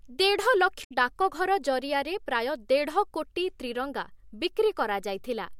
ଦେଢ଼ ଲକ୍ଷ ଡାକଘର ଜରିଆରେ ପ୍ରାୟ ଦେଢ଼ କୋଟି ତ୍ରିରଙ୍ଗା ବିକ୍ରି କରାଯାଇଥିଲା